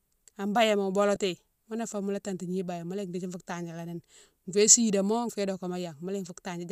an bayéma mo boulatighi ghounné fan mola tanta gni bayéma mola yike fou tandialé nini, fiyé sidé mo, fiyé dokémo ya mola yike fé tandiala,